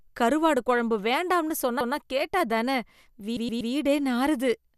கருவாடு குழம்பு வேண்டாம்னு சொன்னா கேட்டாத்தான, வீடே நாறுது.